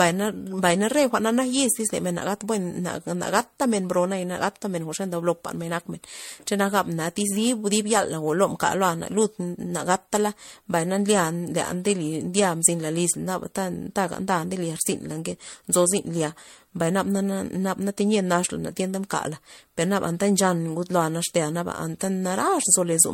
mbayna- mbay re jwa'na nak yiz liz nak ak buenta na gatamen bro nayana na gatamen za nda bloamen gatmen xenak gabna tyz dib yala mblo mka loa na lud na gatala mbay na nya ndelya mzin lizla iz taba nda deli irzynn- la nzo zyn lya mbay na nabana teya naxla na tienta mkala per naba anta nxan ngud loa naxtea naba anta narax nzo lozomen